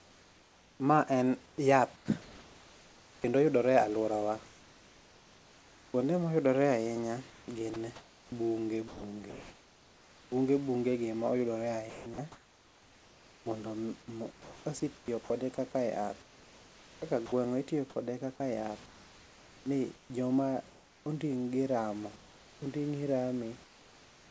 Ma en yath kendo oyudore alworawa. Kuonde moyudore ahinya gin bunge bunge. Bunge bungegi ema oyudore ahinya kasti itiyo kode kaka yath, kaka gweng'wa itiyo kode kaka yath ni joma onding'gi ramo, konding'i rami